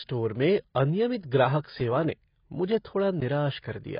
store में अनियमित ग्राहक सेवा ने मुझे थोड़ा निराश कर दिया